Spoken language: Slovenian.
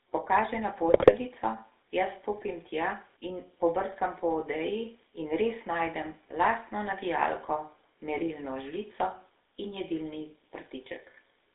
Pokaže na posteljico, jaz stopim tja in pobrskam po odeji, in res najdem lasno navijalko, merilno žlico in jedilni prtiček.